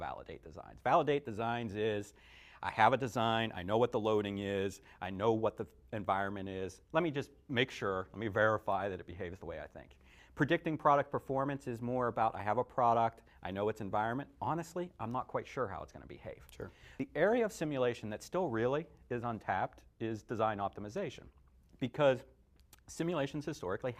validate designs. Validate designs is I have a design, I know what the loading is, I know what the environment is. Let me just make sure, let me verify that it behaves the way I think. Predicting product performance is more about I have a product, I know its environment. Honestly, I'm not quite sure how it's going to behave. Sure. The area of simulation that still really is untapped is design optimization because Simulations historically